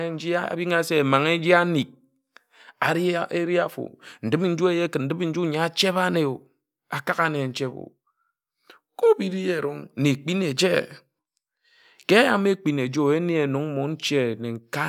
nji aruna se amenghe nji anik ari éreh áfor o ndip-i-nju eye ken ndip-i-nju n̄yi acheb ane o akak ane ncheb o-ka obiri ye erong na ekpin éje ka eyam ekpin ēje oyin̄ ye nnon monche nne-nkae